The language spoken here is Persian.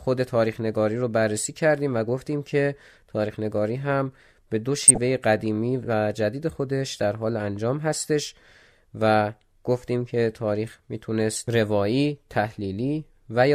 خود تاریخ نگاری رو بررسی کردیم و گفتیم که تاریخ نگاری هم به دو شیوه قدیمی و جدید خودش در حال انجام هستش و گفتیم که تاریخ میتونست روایی، تحلیلی و